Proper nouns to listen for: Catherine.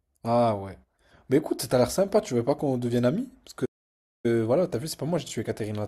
Ah ouais. Mais écoute, t'as l'air sympa, tu veux pas qu'on devienne amis? Parce que voilà, t'as vu, c'est pas moi, j'ai tué Catherine là,